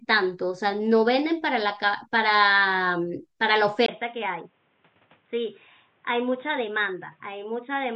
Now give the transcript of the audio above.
tanto, o sea, no venden para la, ca- para, para la oferta que hay. Sí, hay mucha demanda, hay mucha